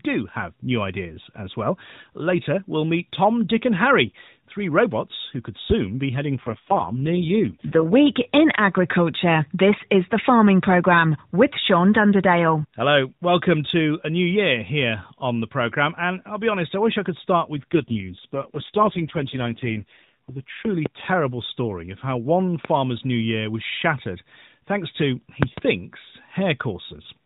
do have new ideas as well. Later, we'll meet Tom, Dick, and Harry, three robots who could soon be heading for a farm near you. The Week in Agriculture. This is the Farming Programme with Sean Dunderdale. Hello, welcome to a new year here on the programme. And I'll be honest, I wish I could start with good news, but we're starting 2019 with a truly terrible story of how one farmer's new year was shattered thanks to, he thinks, hare coursers.